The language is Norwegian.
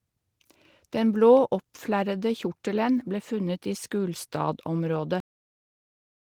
Den blå oppflerrede kjortelen ble funnet i Skulstadområdet.